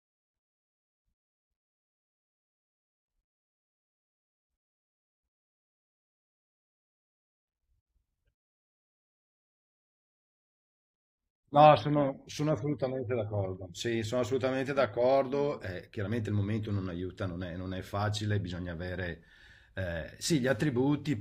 No, sono, sono assolutamente d'accordo. Sì, sono assolutamente d'accordo. Eh, chiaramente il momento non aiuta, non è, non è facile, bisogna avere eh, sì, gli attributi